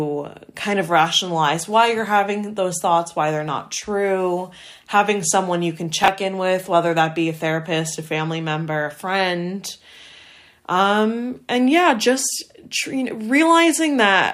kind of rationalize why you're having those thoughts, why they're not true, having someone you can check in with, whether that be a therapist, a family member, a friend. Um, and yeah, just know, realizing that